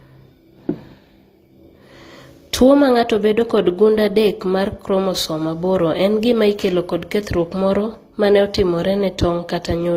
Tuo mang'ato bedo kod gund adek mar kromosom aboro en gima ikelo kod kethruok moro ma ne otimore ne tong' kata